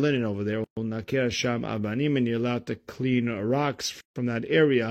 linen over there, unaker sham abanim, and you're allowed to clean rocks from that area